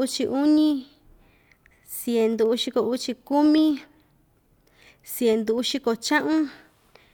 uchi uñi, siendu uxiko uchi kumi, siendu uxiko cha'un,